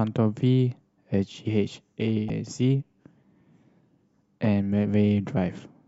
Katong V S G H A and E and Medway Drive